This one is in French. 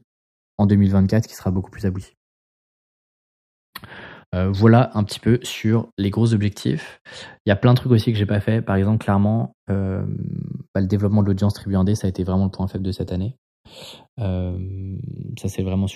en 2024 qui sera beaucoup plus aboutie. Euh, voilà un petit peu sur les gros objectifs. Il y a plein de trucs aussi que j'ai pas fait. Par exemple, clairement, euh, bah, le développement de l'audience tribu ça a été vraiment le point faible de cette année. Euh, ça, c'est vraiment